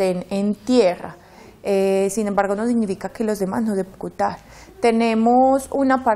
estén en tierra eh, sin embargo no significa que los demás no se puedan ejecutar. Tenemos una